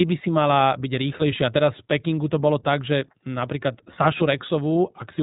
by si mala byť rýchlejšia. A teraz v Pekingu to bolo tak, že napríklad Sašu Rexovú, ak si